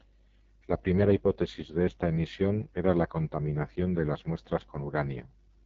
La primera hipótesis de esta emisión era la contaminación de las muestras con uranio.